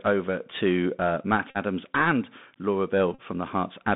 over to uh, Matt Adams and Laura Bill from the Herts